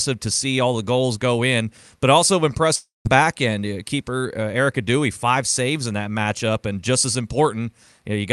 to see all the goals go in, but also impressive back end. Uh, keeper uh, Erica Dewey, five saves in that matchup, and just as important, you, know, you